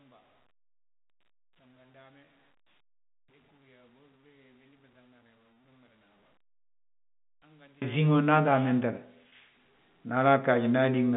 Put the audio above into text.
sangadame, bég húri yaa, bigolla bég ndi biŧagna de bég madana haba. Han gantí síŋ wo nda ata amentale, ndi halaa ggaaj nda adíŋna,